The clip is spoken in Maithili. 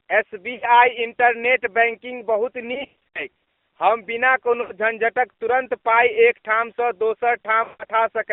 S. B. I. Internet banking बहुत नीक छैक। हम बिना कोनो झंझटक तुरन्त पाइ एक ठामसँ दोसर ठाम पठा